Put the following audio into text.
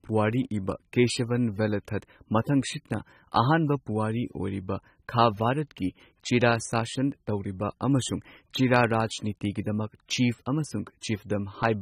ꯄꯨꯋꯥꯔꯤ ꯏꯕ ꯀꯦꯁꯥꯚꯟ ꯚꯦꯂꯨꯊꯥꯠꯅ ꯃꯊꯪꯁꯤꯠꯅ ꯑꯍꯥꯟꯕ ꯄꯨꯋꯥꯔꯤ ꯑꯣꯏꯔꯤꯕ ꯈꯥ ꯚꯥꯔꯠꯀꯤ ꯆꯦꯔꯥ ꯁꯥꯁꯟ ꯇꯧꯔꯤꯕ ꯑꯃꯁꯨꯡ ꯆꯦꯔꯥ ꯔꯥꯖꯅꯤꯇꯤꯒꯤꯗꯃꯛ ꯆꯤꯐ ꯑꯃꯁꯨꯡ ꯆꯤꯐꯗꯝ ꯍꯥꯏꯕ